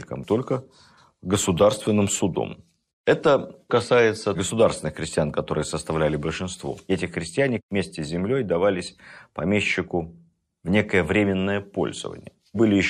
только государственным судом. Это касается государственных крестьян, которые составляли большинство. Эти крестьяне вместе с землей давались помещику в некое временное пользование. Были еще